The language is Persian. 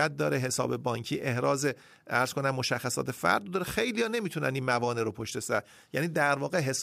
داره حساب بانکی احراز ارز کنم مشخصات فرد داره خیلی ها نمیتونن این موانع رو پشت سر یعنی در واقع حساب